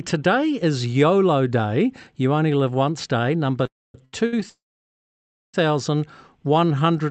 Today is YOLO Day. You only live once day, number 2129.